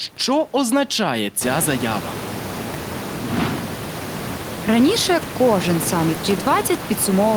Що означає ця заява? Раніше кожен саміт G20 підсумовувався